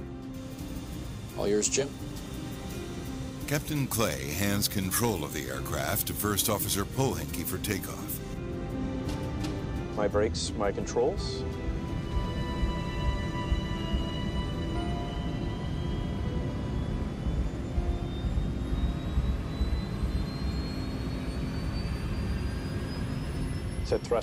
All yours, Jim. Captain Clay hands control of the aircraft to First Officer Polehinke for takeoff. My brakes, my controls. So thrust,